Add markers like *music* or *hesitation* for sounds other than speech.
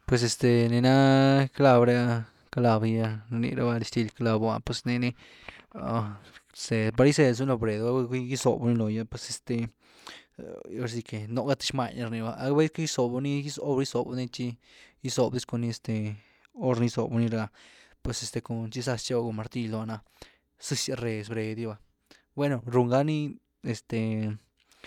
Pues este ni naa calav re ah, calav gy ah, niii rni raba dixtil clavo pues niii *hesitation* nirzez, par gyzezu ni lo bred,<intedible> gy zobu ni logy pues este *hesitation* ahora si que nuu ga th xmany ni rnëaba, val qeuity gysbu ni, *unintelligible* gysobu ni tchi gysob discun ni este hor ni gysobu nii rë’ah pues este cun tchi zaz tchew cun martill lony ah zëzyas réz bred’gy va, bueno rún ga ni, este